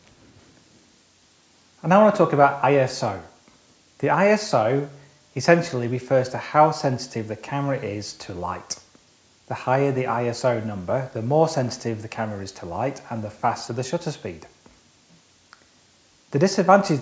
And I want to talk about ISO. The ISO essentially refers to how sensitive the camera is to light. The higher the ISO number, the more sensitive the camera is to light and the faster the shutter speed. The disadvantage